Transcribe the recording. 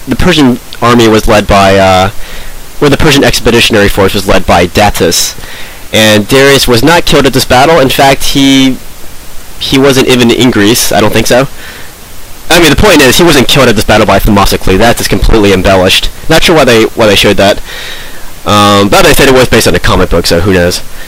the Persian army was led by, uh, well, the Persian expeditionary force was led by Datis, and Darius was not killed at this battle. In fact, he he wasn't even in Greece. I don't think so. I mean, the point is, he wasn't killed at this battle by Themistocles. That's just completely embellished. Not sure why they why they showed that. Um, but they said it was based on a comic book, so who knows.